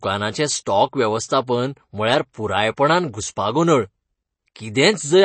दुकानाचें stock वेवस्थापन म्हळ्यार पुरायपणान घुसपागोंदळ. कितेंच जंय